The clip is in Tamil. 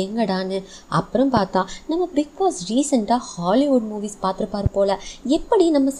எங்கடான்னு அப்புறம் பார்த்தா நம்ம பிக் பாஸ் ரீசெண்டாக ஹாலிவுட் மூவிஸ் பார்த்துருப்பார் போல் எப்படி நம்ம